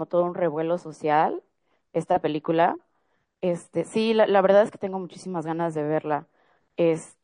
todo un revuelo social esta película. Este, sí, la, la verdad es que tengo muchísimas ganas de verla. Este,